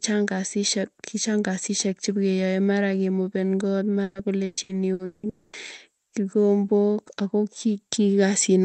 kasisiek kichang kasisiek, chepikeyae mara ke moben koo mara kolechin kolechin iun kikombok ako kii kasit